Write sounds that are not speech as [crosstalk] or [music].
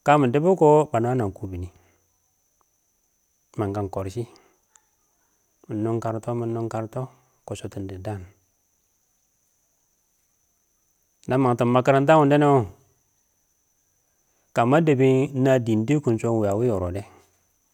kə ma dibɔ kɔ, bə nwam nwən kubini, [noise] ma mang kwaan korshi [noise] ɪng nungkartɔ mɪ mɪ nʊnkərtɔ [noise] kʊshʊtɪn dɪ daan, [noise] nə məngtɪn məkərəntə wʊndɛnɛ wɔ, [noise] kama debba ɪng na dɪn dɪɪ kɔ ɪng sho ɪng wɪɪn a wɪɪn yɔrode, [noise]